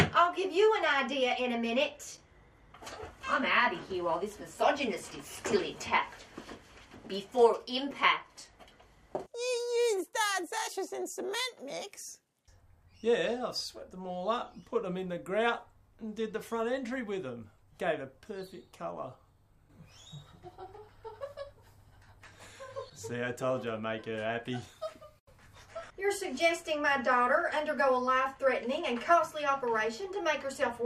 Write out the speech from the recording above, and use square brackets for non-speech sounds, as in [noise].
I'll give you an idea in a minute. I'm out of here while this misogynist is still intact. Before impact. You used Dad's ashes in cement mix? Yeah, I swept them all up and put them in the grout and did the front entry with them. Gave a perfect colour. [laughs] See, I told you I'd make her happy. You're suggesting my daughter undergo a life-threatening and costly operation to make herself